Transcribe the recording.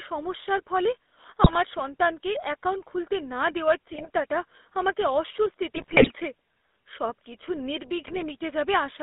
সমস্যার ফলে আমার সন্তানকে অ্যাকাউন্ট খুলতে না দেওয়ার চিন্তাটা আমাকে অস্বস্তিতে ফেলছে, সবকিছু নির্বিঘ্নে মিটে যাবে আশা